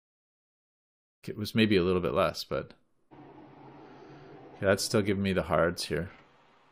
was about an hour, you know, like it was maybe a little bit less, but okay, that's still giving me the hards here.